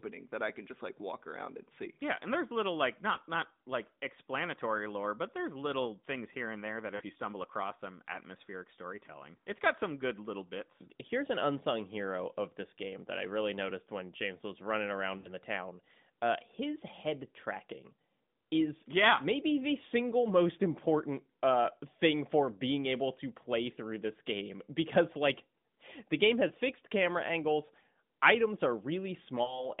opening that I can just like walk around and see. Yeah, and there's little like not not like explanatory lore, but there's little things here and there that you stumble across them, atmospheric storytelling. It's got some good little bits. Here's an unsung hero of this game that I really noticed when James was running around the town. Uh, his head tracking is yeah maybe the single most important uh thing for being able to play through this game because like the game has fixed camera angles items are really small